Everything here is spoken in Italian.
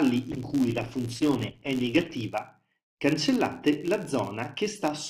in cui la funzione è negativa, cancellate la zona che sta